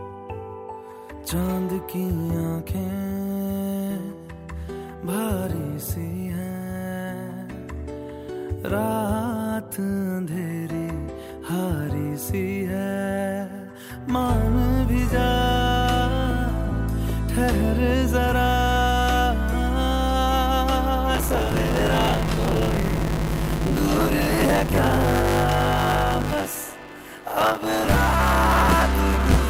चांद की आंखें भारी सी हैं रात अंधेरी हारी सी है मान भी जा ठहर जरा सवेरा कोई दूर है क्या